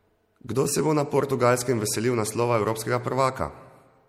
Kdo se bo na Portugalskem veselil naslova evropskega prvaka?